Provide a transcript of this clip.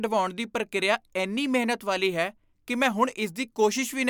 ਕਢਵਾਉਣ ਦੀ ਪ੍ਰਕਿਰਿਆ ਇੰਨੀ ਮਿਹਨਤ ਵਾਲੀ ਹੈ ਕਿ ਮੈਂ ਹੁਣ ਇਸ ਦੀ ਕੋਸ਼ਿਸ਼ ਵੀ